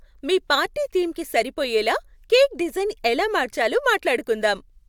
మీ party థీమ్కి సరిపోయేలా cake design ఎలా మార్చాలో మాట్లాడుకుందాం.